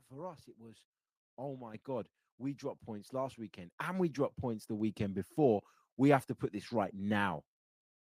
for us, it was, oh my God, we dropped points last weekend and we dropped points the weekend before. We have to put this right now